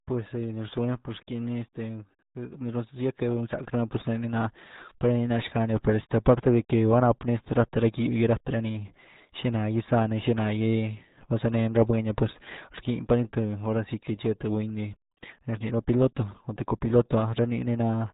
Pues este nii rzuniah rquynni este ya que riwnzack rabani’ah pues nii ni na, pur niini na xgáh ni per este aparte de que vanápni rathe ra gyb ‘gy, ráthe raný, xiná’gy zány, xiná’gy vazanén ra buny’ah pues rckyn pany tëh, ahora si que tché th buny ni rny raba piloto cun th comiloto, ra nii ni na,